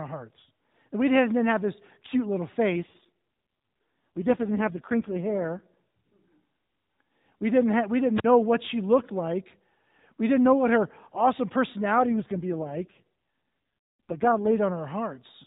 hearts. And we didn't have this cute little face. We definitely didn't have the crinkly hair. We didn't, have, we didn't know what she looked like. We didn't know what her awesome personality was going to be like. But God laid on our hearts